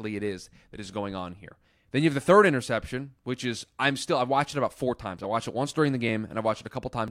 it is that is going on here. Then you have the third interception, which is I'm still I've watched it about four times. I watched it once during the game, and I watched it a couple times